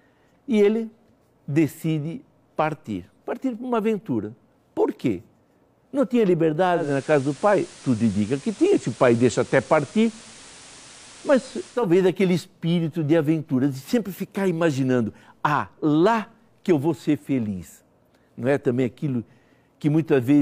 E ele decide partir, partir para uma aventura. Por quê? Não tinha liberdade na casa do pai? Tudo indica que tinha, se o pai deixa até partir, mas talvez aquele espírito de aventura, de sempre ficar imaginando, ah, lá que eu vou ser feliz não é também aquilo que muitas vezes